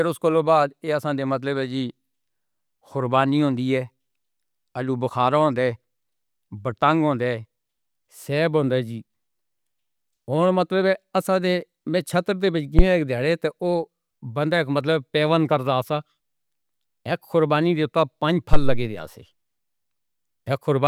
اوس دے بعد ایہہ اصل وچ مطلب ہے جی قربانی ہوندی ہے، آلو بخارا ہوندا، بٹانگ ہوندے، صاحب ہوندا جی۔ اتے مطلب ہے اصل وچ چتر تاں وچ گہہ دتا ہے تاں بندہ اک مطلب پیون کر دے۔ ایسے قربانی دے پنج پھل لگے ہن ایسے۔ اک قربانی